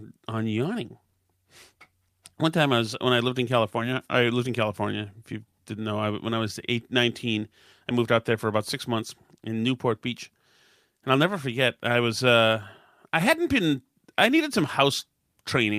on, on yawning. One time I was when I lived in California. I lived in California. If you didn't know, I, when I was eight, 19, I moved out there for about six months in Newport Beach, and I'll never forget. I was uh, I hadn't been. I needed some house training,